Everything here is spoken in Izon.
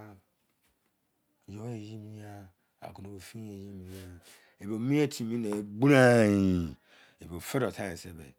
yọu iyẹ mienghan agunu me fịn ebọ miẹn timi nẹ gbran ebọ fẹdẹ time sẹ